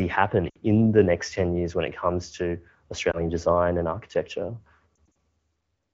happen in the next 10 years when it comes to Australian design and architecture?